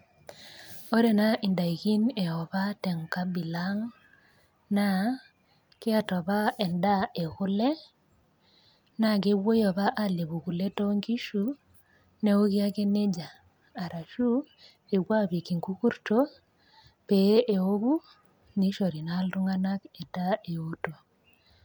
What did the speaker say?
Ore naa indaikin e opa te enkanilaa aang' naa kiata opa endaa e kule, naa kepuoi opa alepu kule toonkishu, neoki ake neija, arashu epuoi apik inkukurto pee eoku neishori naa iltung'ana etaa eoto.